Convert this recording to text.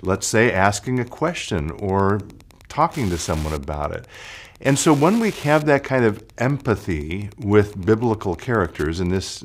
let's say, asking a question or talking to someone about it. And so when we have that kind of empathy with biblical characters, in this